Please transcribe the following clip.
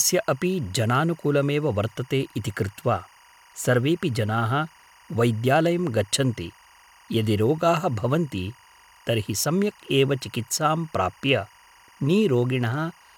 अपि जनानुकूलमेव वर्तते इति कृत्वा सर्वेपि जनाः वैद्यालयम् गच्छन्ति यदि रोगाः भवन्ति तर्हि सम्यक् एव चिकित्सां प्राप्य नीरोगिणः